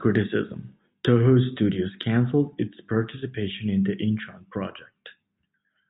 criticism, Toho Studios canceled its participation in the "Inchon" project.